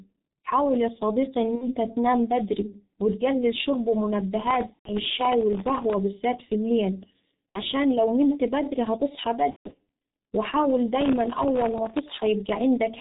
حاول يا صديقي إن أنت تنام بدري وتقلل شرب منبهات الشاي والقهوة بالذات في الليل عشان لو نمت بدري هتصحا بدري، وحاول ديما أول ما تصحا يبقا عندك